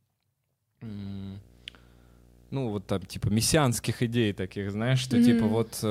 ну, вот там, типа, мессианских идей таких, знаешь, что, mm-hmm. типа, вот